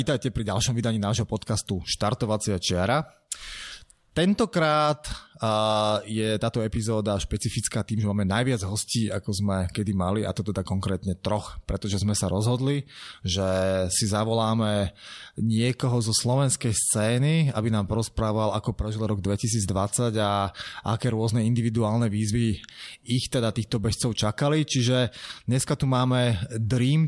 vítajte pri ďalšom vydaní nášho podcastu Štartovacia čiara. Tentokrát je táto epizóda špecifická tým, že máme najviac hostí, ako sme kedy mali, a to teda konkrétne troch, pretože sme sa rozhodli, že si zavoláme niekoho zo slovenskej scény, aby nám porozprával, ako prežil rok 2020 a aké rôzne individuálne výzvy ich teda týchto bežcov čakali. Čiže dneska tu máme Dream